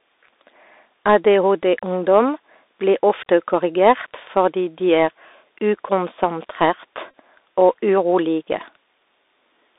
- ADHD-ungdom blir ofte korrigert fordi de er ukonsentrerte og urolige.